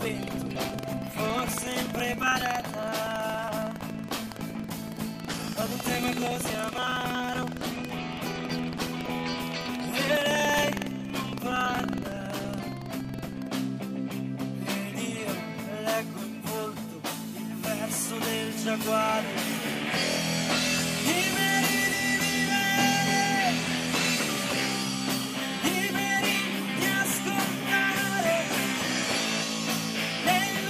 spento forse impreparata ad un tema così amaro guardes